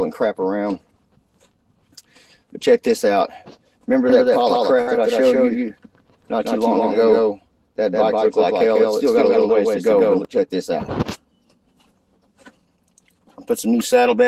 crap around. But check this out. Remember that pile of crap that I showed you not too long ago? That bike looked like hell. It's still got a little ways to go, but look, check this out. I put some new saddlebags